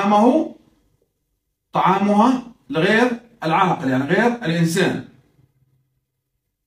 طعامه طعامها لغير العاقل يعني غير الإنسان